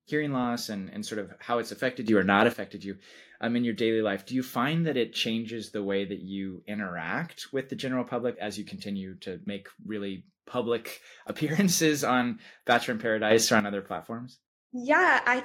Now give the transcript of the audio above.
hearing loss and, and sort of how it's affected you or not affected you um, in your daily life, do you find that it changes the way that you interact with the general public as you continue to make really public appearances on Bachelor in Paradise or on other platforms? Yeah, I